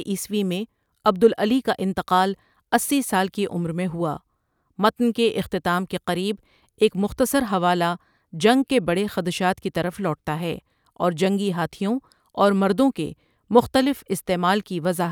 عیسوی میں عبدالعلی کا انتقال اسی سال کی عمر میں ہوا متن کے اختتام کے قریب ایک مختصر حوالہ جنگ کے بڑے خدشات کی طرف لوٹتا ہے اور جنگی ہاتھیوں اور مردوں کے مختلف استعمال کی وضاحت